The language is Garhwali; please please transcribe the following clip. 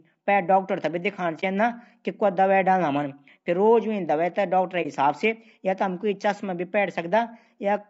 सुरक्षित रह साका। और आखों